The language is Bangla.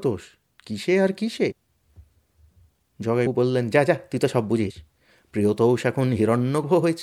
কিসে আর কিসে জগাইবাবু বললেন যা যা তুই তো সব বুঝিস প্রিয়তোষ এখন হিরণ্যগর্ভ হয়েছে